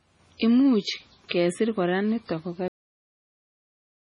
Imuch kesir kora nitok ko